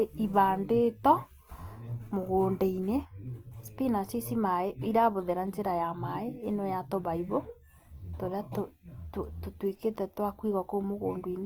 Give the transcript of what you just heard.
ibandĩtwo mũgũnda-inĩ, spinach ici maaĩ irabũthĩra njĩra ya maaĩ ĩno ya tũbaibu, tũrĩa tũtuĩkĩte twakũigwo kũu mũgũnda-inĩ.